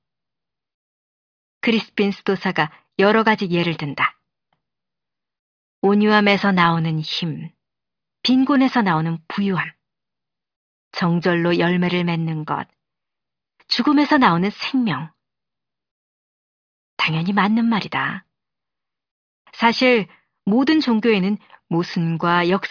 크리스핀 수도사가 여러 가지 예를 든다. 온유함에서 나오는 힘, 빈곤에서 나오는 부유함, 정절로 열매를 맺는 것, 죽음에서 나오는 생명. 당연히 맞는 말이다. 사실 모든 종교에는 모순과